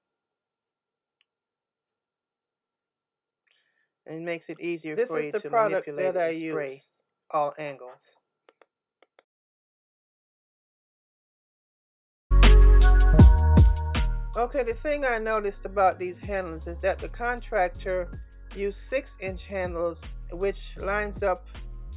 And it makes it easier this for you to manipulate that I the spray use. all angles. Okay, the thing I noticed about these handles is that the contractor used 6 inch handles which lines up